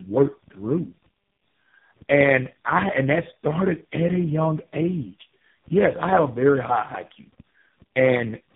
work through. And I and that started at a young age. Yes, I have a very high IQ. And